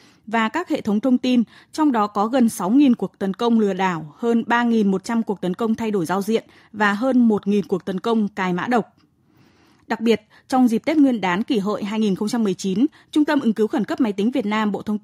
và các hệ thống thông tin, trong đó có gần 6.000 cuộc tấn công lừa đảo, hơn 3.100 cuộc tấn công thay đổi giao diện và hơn 1.000 cuộc tấn công cài mã độc. Đặc biệt, trong dịp Tết Nguyên đán kỷ Hội 2019, Trung tâm ứng cứu khẩn cấp máy tính Việt Nam Bộ Thông